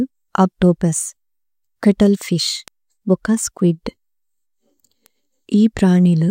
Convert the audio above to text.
Octopus, cuttlefish, ബോക squid. ഇ പ്രാനിലു